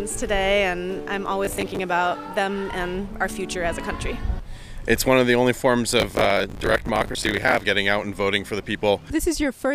today, and I'm always thinking about them and our future as a country. It's one of the only forms of uh, direct democracy we have, getting out and voting for the people. This is your first